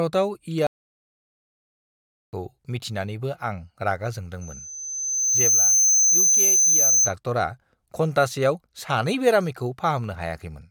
भारताव इ.आर. मिथिनानैबो आं रागा जोंदोंमोन, जेब्ला इउ.के. इ.आर. डाक्टरा घन्टासेयाव सानै बेरामिखौ फाहामनो हायाखैमोन!